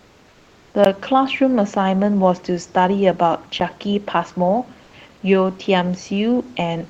The class assignment was to study about Jacki Passmore Yeo Tiam Siew and